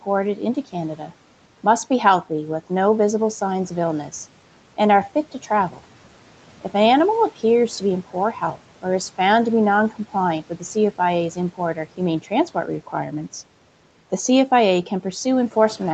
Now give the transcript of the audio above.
imported into Canada must be healthy with no visible signs of illness and are fit to travel. If an animal appears to be in poor health or is found to be non compliant with the CFIA's import or humane transport requirements, the CFIA can pursue enforcement